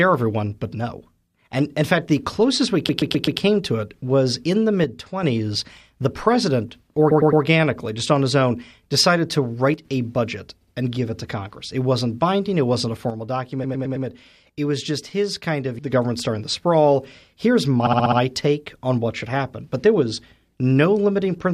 everyone, but no. And in fact, the closest we came to it was in the mid 20s, the president organically, just on his own, decided to write a budget and give it to Congress. It wasn't binding, it wasn't a formal document. It was just his kind of the government starting the sprawl. Here's my take on what should happen. But there was no limiting